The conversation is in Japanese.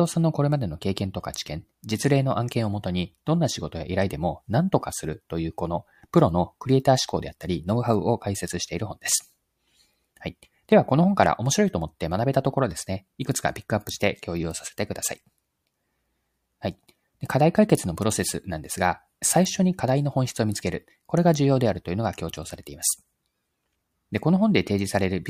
藤さんのこれまでの経験とか知見、実例の案件をもとに、どんな仕事や依頼でも何とかするというこのプロのクリエイター思考であったり、ノウハウを解説している本です。はい。では、この本から面白いと思って学べたところですね、いくつかピックアップして共有をさせてください。はい。で課題解決のプロセスなんですが、最初に課題の本質を見つける。これが重要であるというのが強調されています。で、この本で提示されるビ